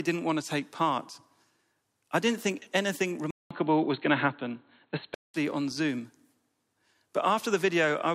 didn't want to take part. I didn't think anything remarkable was going to happen, especially on Zoom. But after the video,